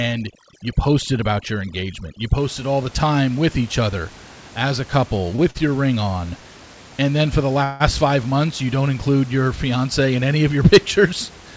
and you posted about your engagement, you posted all the time with each other as a couple with your ring on, and then for the last five months you don't include your fiance in any of your pictures.